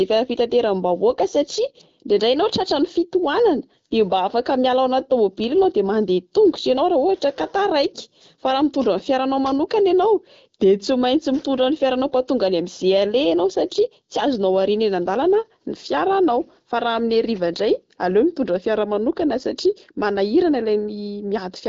fiara fitaterambahoaka. Satria indraindray enao tratran'ny fitohanana de mba afaka miala ao anaty tomobil enao. De mandeha tongotra enao raha ohatra ka taraiky. Fa raha mitondra ny fiaranao manokana enao de tsy maintsy mitondra ny fiaranao patonga any am'zay aleha enao. Satria tsy azonao ariana eny andalana ny fiaranao. Fa raha amin'ny hariva ndray aleo mitondra fiara manokana satria manahirana ilay m-miady